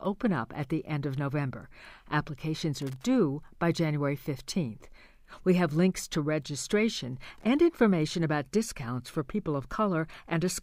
open up at the end of November. Applications are due by January 15th. We have links to registration and information about discounts for people of color and a